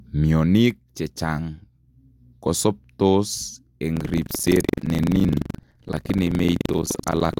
Mionik chechang' koosobtos eng ribseet nenin lakini meitos alak